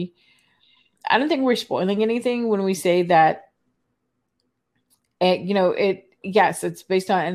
I don't think we're spoiling anything when we say that, it, you know, it, yes, it's based on,